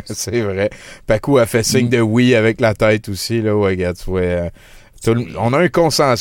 c'est vrai. Paco a fait signe de oui avec la tête aussi. Là, ouais, regarde, euh, on a un consensus.